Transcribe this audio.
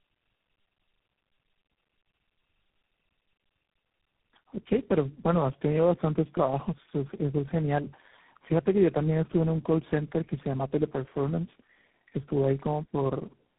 Ok, pero bueno, has tenido bastantes trabajos, eso es, eso es genial. Fíjate que yo también estuve en un call center que se llama Teleperformance. Estuve ahí como por...